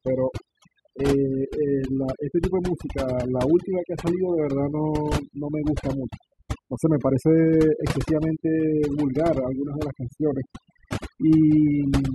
pero eh, eh, la- este tipo de música, la última que ha salido, de verdad no, no me gusta mucho. No sé, me parece excesivamente vulgar algunas de las canciones y mm,